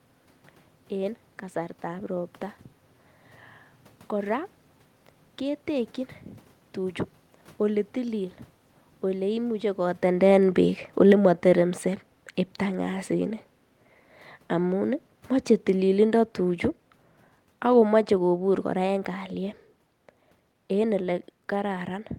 en kasartab ropta. Koraa ketekin tuchuu oletilil oleimuche kiteten beek olemoteremse ibtangasinik amuni moche tililindo tuchuu aK komoche Koraa kobur en kalyet en ele kararan